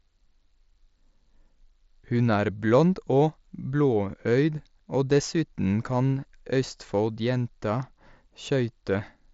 Hun er blond og blåøyd, og dessuten kan Østfold-jenta skøyte.